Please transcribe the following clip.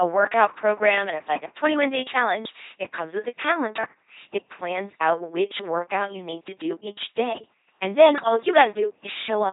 a workout program and it's like a 21 day challenge, it comes with a calendar. It plans out which workout you need to do each day. And then all you got to do is show up